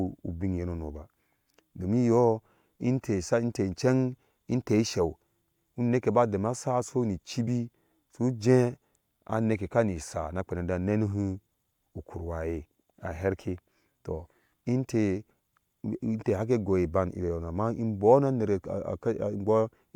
ubin yenono ba domin iyo mtéé sa mde cheng mtéé. isheu uneke tani isáá na kwena je nenuhu ukurweye a harko to mte mte hake gaiyir ibang ire yenonoi amma imbɔɔ no aner éá mbɔ